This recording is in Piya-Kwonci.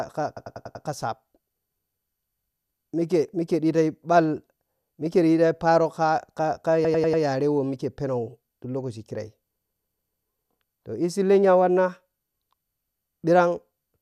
kaka ka saap mikye mikye te yi phal. Mikye ri ɗhi tiya pharo kaka yare wo mikye pheni kire toh issi lnya wanna phirang